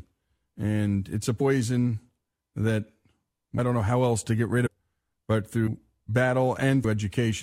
And it's a poison that, I don't know how else to get rid but through battle and education.